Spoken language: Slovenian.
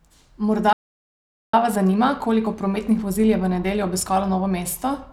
Morda vas zanima, koliko prometnih vozil je v nedeljo obiskalo Novo mesto?